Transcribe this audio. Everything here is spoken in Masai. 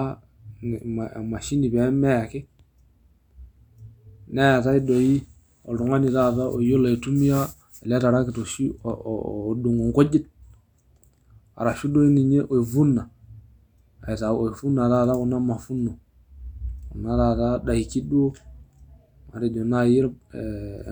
imashini peemeei ake, neatai doi oltungani taata oyolo aitumia ale tarakita oshi odung' nkujit arashu duo ninye oivuna kunaa taata mavuno kuna taata daki duo atejo nai